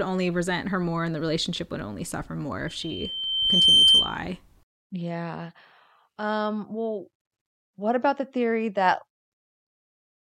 only resent her more and the relationship would only suffer more if she continued to lie. Yeah. Um, well, what about the theory that